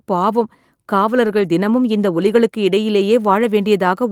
பாவம்.. காவலர்கள் தினமும் இந்த ஒலிகளுக்கு இடையிலேயே வாழ வேண்டியதாக